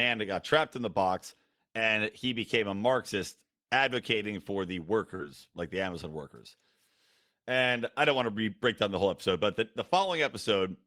man that got trapped in the box, and he became a Marxist advocating for the workers, like the Amazon workers. And I don't want to re- break down the whole episode, but the, the following episode,